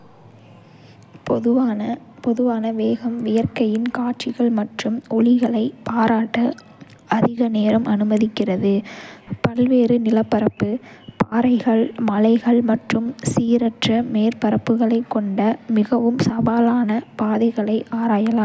மெதுவான வேகம் இயற்கையின் காட்சிகள் மற்றும் ஒலிகளைப் பாராட்ட அதிக நேரம் அனுமதிக்கிறது. பல்வேறுநிலப்பரப்பு பாறைகள், மலைகள் மற்றும் சீரற்ற மேற்பரப்புகளைக் கொண்ட மிகவும் சவாலானபாதைகளை ஆராயலாம்.